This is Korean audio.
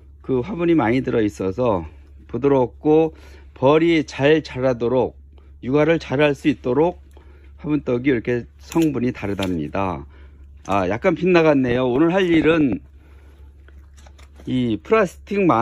그 화분이 많이 들어 있어서 부드럽고 벌이 잘 자라도록 육아를 잘할 수 있도록 화분떡이 이렇게 성분이 다르답니다. 아 약간 빗나갔네요 오늘 할 일은 이 플라스틱